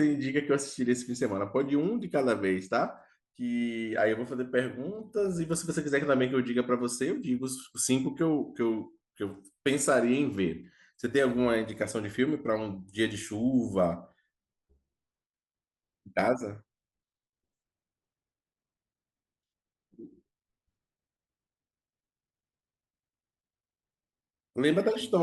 indica que eu assistiria esse fim de semana. Pode um de cada vez, tá? Que aí eu vou fazer perguntas e se você quiser que também que eu diga para você, eu digo os cinco que eu, que eu que eu pensaria em ver. Você tem alguma indicação de filme para um dia de chuva em casa? Lembra da história,